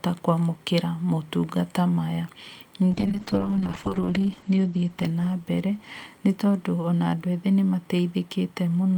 kwamũkĩra motungata maya. Ningi nĩtũrona bũrũri nĩũthiĩte na mbere nĩtondũ ona andũ athĩ nĩmateithĩkĩte mũno